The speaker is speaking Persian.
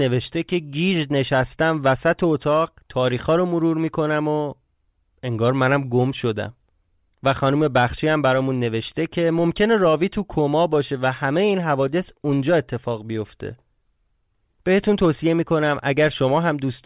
نوشته که گیج نشستم وسط اتاق تاریخا رو مرور میکنم و انگار منم گم شدم و خانم بخشی هم برامون نوشته که ممکنه راوی تو کما باشه و همه این حوادث اونجا اتفاق بیفته بهتون توصیه میکنم اگر شما هم دوست